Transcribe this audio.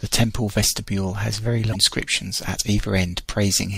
The temple vestibule has very inscriptions at either end praising